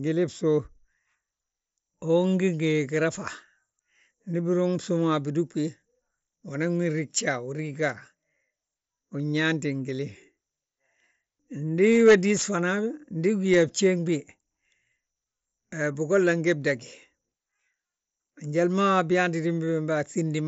ngili bsu. Ungee ge girafa, ndi biruŋi bsu ma bidúɓe, unan wi rija uriiga, win yaanti ngili. Ndi we diis fana, ndu ugí yaa bjéŋ bi, bigolla ngee bdagí, njali ma biyaantitim bi bembe a bsíndi